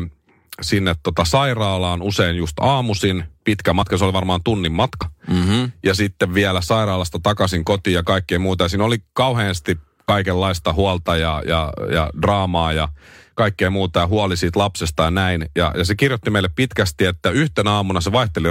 sinne tota sairaalaan usein just aamuisin. Pitkä matka, se oli varmaan tunnin matka. Mm-hmm. Ja sitten vielä sairaalasta takaisin kotiin ja kaikkea muuta. Ja siinä oli kauheasti kaikenlaista huolta ja, ja, ja draamaa ja kaikkea muuta ja huoli siitä lapsesta ja näin. Ja, ja se kirjoitti meille pitkästi, että yhtenä aamuna se vaihteli